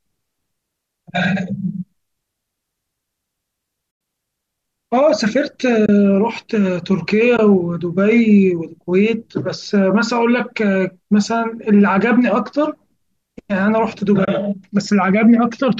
اه سافرت آه، رحت آه، تركيا ودبي والكويت بس آه، مثلا اقول لك آه، مثلا اللي عجبني اكتر يعني انا رحت دبي بس اللي عجبني اكتر